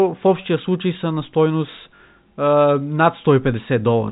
в общия случай са на стойност е, над 150 долара